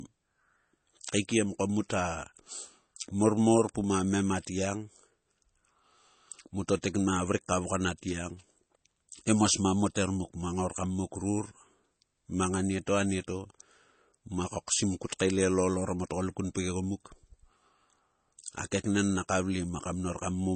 keikiem ko muta mormor pum a mem atgiang, mu totek mna vrik ka vgon attgiang he mua smia moter muk, muangor kam mo krur mang nga nnieto annieto mua koksim kut kaelel ol orom otgoluk kun pgiegom muk, a keknen naka vle muaka mnor kam mon